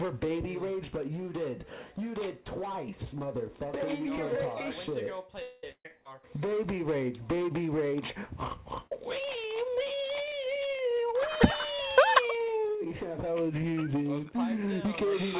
baby rage, but you did. You did twice, motherfucker. Baby you can't talk shit. Baby rage, baby rage. yeah, that was you, dude. You can't even